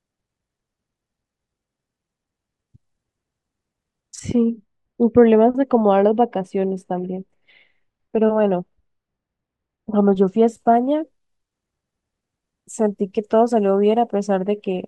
Sí. El problema es de acomodar las vacaciones también. Pero bueno, cuando yo fui a España, sentí que todo salió bien a pesar de que